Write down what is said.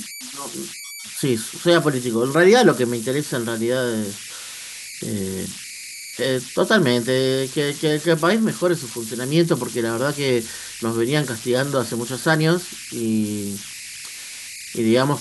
No, no- sí, soy apolítico. En realidad lo que me interesa en realidad es eh, eh, totalmente que, que- que el país mejore su funcionamiento porque la verdad que nos venían castigando hace muchos años y, y digamos